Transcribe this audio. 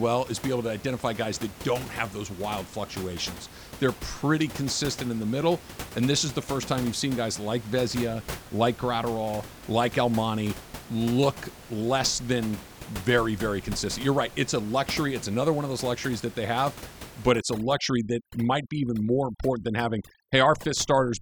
well is be able to identify guys that don't have those wild fluctuations they're pretty consistent in the middle and this is the first time you've seen guys like vesia like graterol like almonte look less than very very consistent you're right it's a luxury it's another one of those luxuries that they have but it's a luxury that might be even more important than having, hey, our fifth is